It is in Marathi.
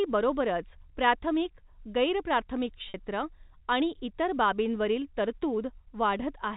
शेतीबरोबरच प्राथमिक, गैरप्राथमिक क्षेत्र आणि इतर बाबींवरील तरतूद वाढत